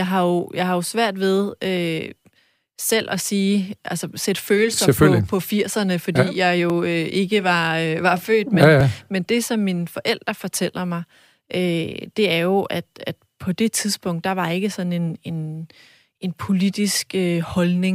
har jo, jeg har jo svært ved... Øh selv at sige, altså sætte følelser på, på 80'erne, fordi ja. jeg jo øh, ikke var, øh, var født. Men, ja, ja. men det, som mine forældre fortæller mig, øh, det er jo, at, at på det tidspunkt, der var ikke sådan en, en, en politisk øh, holdning